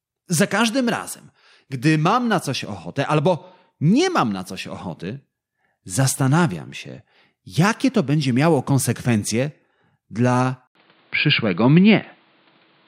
Za każdym razem, gdy mam na coś ochotę albo nie mam na coś ochoty, zastanawiam się, jakie to będzie miało konsekwencje dla przyszłego mnie.